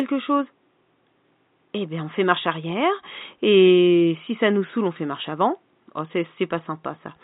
quelque chose, eh bien on fait marche arrière. Et si ça nous saoule, on fait marche avant. Oh, c'est pas sympa ça.